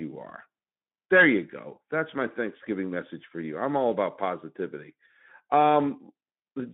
you are. There you go. That's my Thanksgiving message for you. I'm all about positivity. Um,